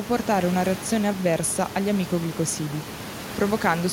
portare una reazione avversa agli amicoglicosidi, provocando